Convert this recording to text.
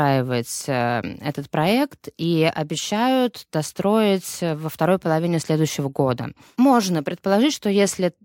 достраивать э, этот проект и обещают достроить во второй половине следующего года. Можно предположить, что если